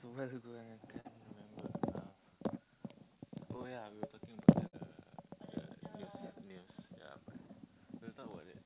a while ago and I can't remember um oh yeah we were talking about the the news news yeah but we'll talk about that